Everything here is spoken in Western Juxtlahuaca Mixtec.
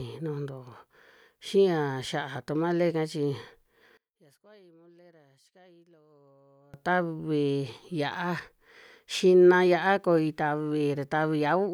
nu ju nto, xi'a xa'a tómale ka chi. Ya skuai mole ra chi kai loo, ta vi ya'a. Xi na ya'a koi ta ví ra ta ví. Ya uva